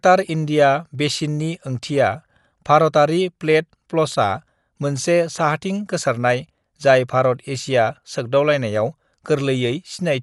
greater India बेसिननि ओंथिया भारतआरि प्लेट प्लसआ मोनसे साहाथिं गोसारनाय जाय भारत-एसिया सोगदावनायाव गोरलैयै